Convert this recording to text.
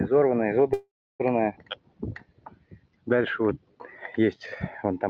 изорванная, изодранная. Дальше вот есть вон там под березками